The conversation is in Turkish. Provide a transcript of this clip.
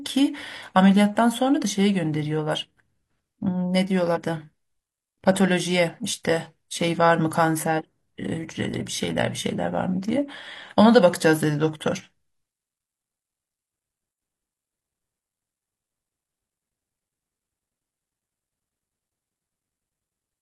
ki ameliyattan sonra da şeye gönderiyorlar. Hmm, Ne diyorlardı? Patolojiye işte şey var mı kanser e, hücreleri bir şeyler bir şeyler var mı diye. Ona da bakacağız dedi doktor.